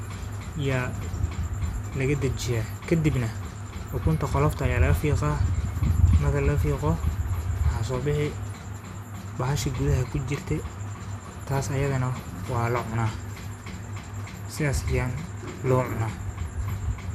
wana cuni sas aya losameya.